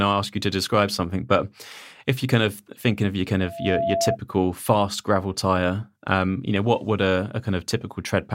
to ask you to describe something. But if you're kind of thinking of your kind of your, your typical fast gravel tire, um, you know, what would a, a kind of typical tread